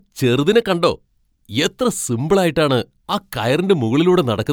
ചെറുതിനെ കണ്ടോ? എത്ര സിമ്പിളായിട്ടാണ് ആ കയറിൻ്റെ മുകളിലൂടെ നടക്കുന്നത്!